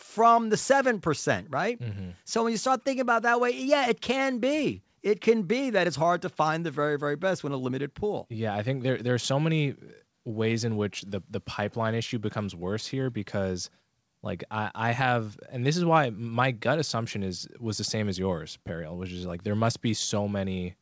from the 7%, right? Mm-hmm. So when you start thinking about that way, yeah, it can be. It can be that it's hard to find the very very best when a limited pool. Yeah, I think there there are so many ways in which the the pipeline issue becomes worse here because like I, I have and this is why my gut assumption is was the same as yours, Periel, which is like there must be so many